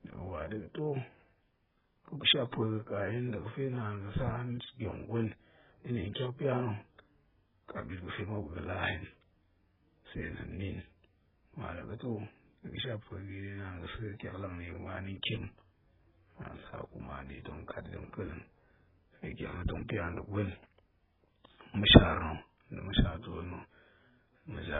la ga̱wa̱ da̱ga̱ too ga̱shap pue ga̱ ka yin da gate naan sa hen yong gwen da̱ nin tyakpga na kabit ga̱fe muop ga̱ ga̱la hen, sen hen nin maila ga̱too, ɗe ga̱ shappue ga yi ɗe naan gasa̱a̱ tyaklang ni yi ga muan nni ntiem, naan sa kuma hen nɗa kat yin taw kallang hau tyak na̱ tong pya nda̱ gwon, ma̱shaar na̱ nda̱ ma̱shaw twoot na̱, ma̱sha